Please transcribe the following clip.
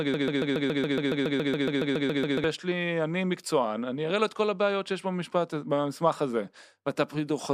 נגיד יש לי, אני מקצוען, אני אראה לו את כל הבעיות שיש במשפט, במסמך הזה. ואתה